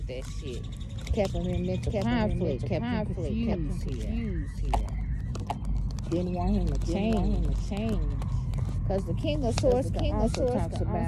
that shit. Kept him in mental conflict. Kept him confused here. Didn't want him to change. Because the King of Swords also talks about